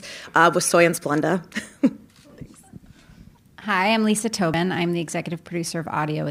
uh, with soy and Splenda. Hi, I'm Lisa Tobin. I'm the executive producer of audio